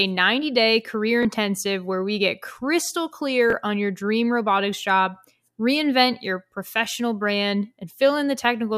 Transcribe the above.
a 90 day career intensive where we get crystal clear on your dream robotics job reinvent your professional brand, and fill in the technical